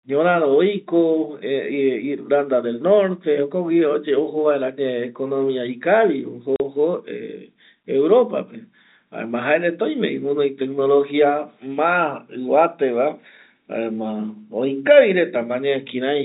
ñoraro oiko irlanda del norte jokogui ojo vaera añae economia ikavi ojo ojo europape jaema jaereta oimevi guinoi tecnologia ma ivateva jaema oikavi retama añae kirai